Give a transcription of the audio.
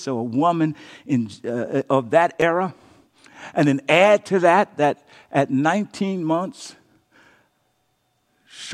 so a woman in, uh, of that era, and then add to that that at 19 months, short